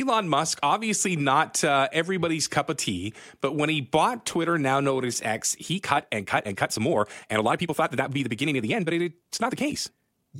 Elon Musk, obviously not uh, everybody's cup of tea, but when he bought Twitter, now notice X, he cut and cut and cut some more. And a lot of people thought that that would be the beginning of the end, but it, it's not the case.